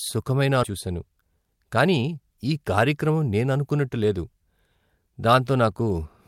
సుఖమైన చూసాను, కానీ ఈ కార్యక్రమం నేను అనుకున్నట్టు లేదు, దాంతో నాకు